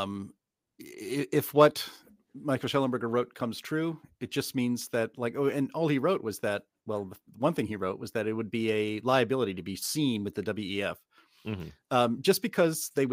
Um, if what Michael Shellenberger wrote comes true, it just means that like oh, and all he wrote was that well, one thing he wrote was that it would be a liability to be seen with the WEF. Mm-hmm. Um, just because they